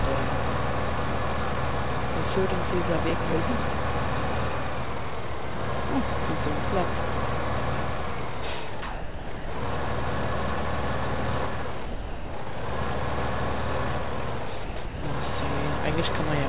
wollen. Wo führt uns dieser Weg wohl hin? Ach, zu so einem Platz.